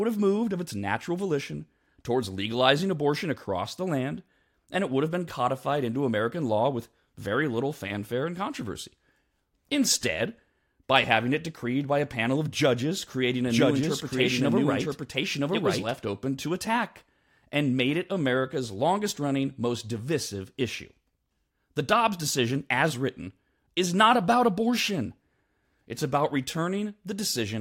have moved of its natural volition towards legalizing abortion across the land, and it would have been codified into American law with very little fanfare and controversy. Instead, by having it decreed by a panel of judges creating a new interpretation of a right, it was left open to attack and made it America's longest running, most divisive issue. The Dobbs decision, as written, is not about abortion. It's about returning the decision